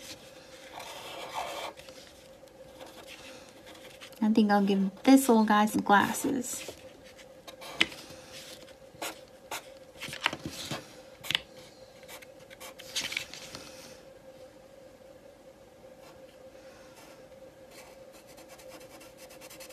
I think I'll give this little guy some glasses.